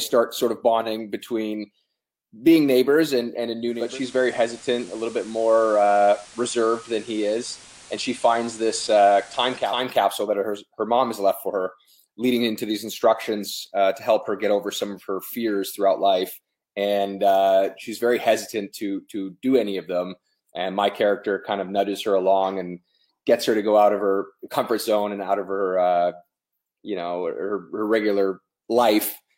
start sort of bonding between being neighbors and, and new neighbors, but she's very hesitant, a little bit more uh, reserved than he is. And she finds this uh, time capsule that her, her mom has left for her, leading into these instructions uh, to help her get over some of her fears throughout life and uh, she's very hesitant to to do any of them. And my character kind of nudges her along and gets her to go out of her comfort zone and out of her uh, you know her, her, regular life